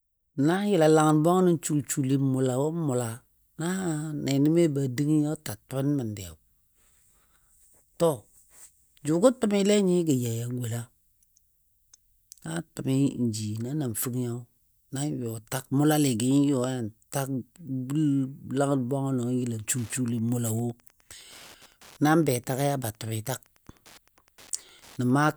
Nan yəla langən bwagəno shulshuli n mʊlawo n mʊla na nɛnɛmi be dəngi a ta tʊmən məndiyo to jʊgɔ tɔmile nyɨ gɔ yai a gɔla. Na tʊmi n ji na namfəngɨyo nan yɔ tag mʊlaligɨ yɔ yan ta gul langən bwangəno n yəlan shulshuli mʊlawo, nan be tagɨ ba tʊmi tag. Nə maakale